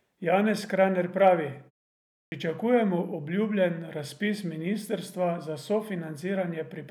Janez Kraner pravi: "Pričakujemo obljubljen razpis ministrstva za sofinanciranje